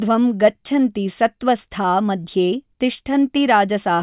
ಊರ್ಧ್ವಂ ಗಚ್ಛನ್ತಿ ಸತ್ತ್ವಸ್ಥಾ ಮಧ್ಯೇ ತಿಷ್ಠನ್ತಿ ರಾಜಸಾಃ।